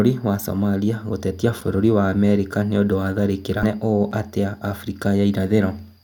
wa Somalia gũtetia bũrũri wa Amerika nĩũndũ wa tharĩkĩro ũũ atĩa Afrika ya irathĩro?